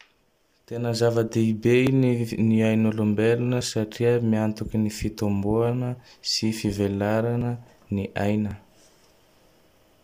Tena zava-dehibe ny ny Ain'olombelona satria miantoky ny fitmboana sy fivelarana ny Aina.